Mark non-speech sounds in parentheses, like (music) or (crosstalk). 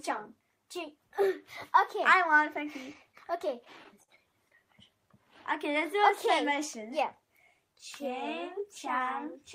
Chong. Ching. (laughs) okay. I want. Thank you. Okay. Okay. Let's do a okay. submission. Yeah. Ching Chang